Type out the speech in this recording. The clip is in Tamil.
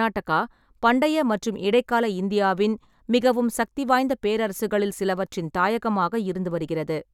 கர்நாடகா, பண்டைய மற்றும் இடைக்கால இந்தியாவின் மிகவும் சக்திவாய்ந்த பேரரசுகளில் சிலவற்றின் தாயகமாக இருந்து வருகிறது.